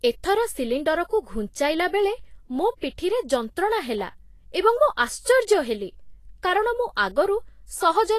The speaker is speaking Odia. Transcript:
ଏଥର ସିଲିଣ୍ଡରକୁ ଘୁଞ୍ଚାଇଲା ବେଳେ ମୋ ପିଠିରେ ଯନ୍ତ୍ରଣା ହେଲା, ଏବଂ ମୁଁ ଆଶ୍ଚର୍ଯ୍ୟ ହେଲି, କାରଣ ମୁଁ ଆଗରୁ ସହଜରେ